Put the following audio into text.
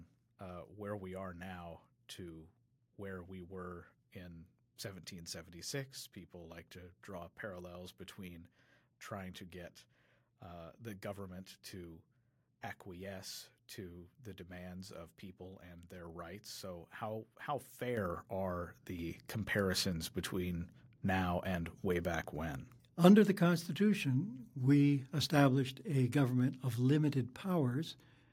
uh, where we are now to where we were in 1776. People like to draw parallels between trying to get uh, the government to acquiesce to the demands of people and their rights. So how how fair are the comparisons between now and way back when? Under the Constitution, we established a government of limited powers,